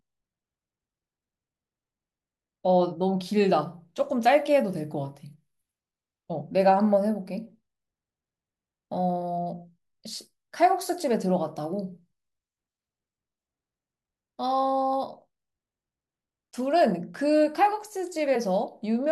어, 너무 길다. 조금 짧게 해도 될 것 같아. 어, 내가 한번 해볼게. 어, 시- 칼국수 집에 들어갔다고? 어, 둘은 그 칼국수 집에서